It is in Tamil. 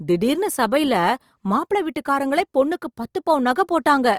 திடீர்னு சபைல மாப்பிள வீட்டுக்காரங்களே பொண்ணுக்கு பத்து பவுன் நகை போட்டாங்க!